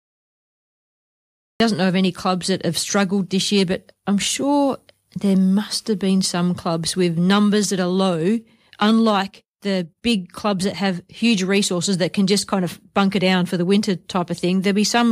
doesn't know of any clubs that have struggled this year, but I'm sure there must have been some clubs with numbers that are low, unlike the big clubs that have huge resources that can just kind of bunker down for the winter type of thing. There'll be some